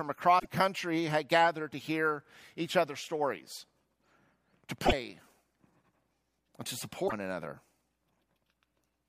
across country had gathered to hear each other's stories, to pray, and to support one another.